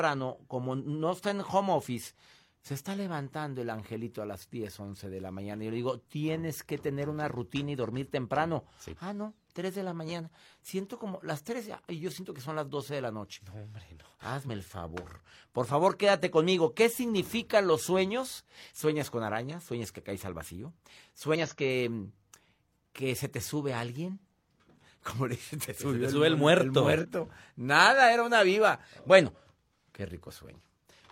temprano, como no está en home office, se está levantando el angelito a las 10, 11 de la mañana. Y yo le digo, tienes que tener una rutina y dormir temprano. Ah, no, 3 de la mañana. Siento como las 3 y yo siento que son las 12 de la noche. No, hombre, no. Hazme el favor. Por favor, quédate conmigo. ¿Qué significan los sueños? ¿Sueñas con arañas? ¿Sueñas que caes al vacío? ¿Sueñas que, que se te sube alguien? Como le dicen, te, sube, sube muerto. El muerto. Nada, era una viva. Bueno, qué rico sueño.